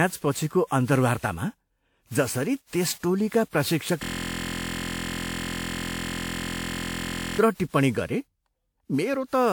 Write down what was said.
म्याचपछिको अन्तर्वार्तामा जसरी त्यस टोलीका प्रशिक्षकले टिप्पणी गरे, मेरो त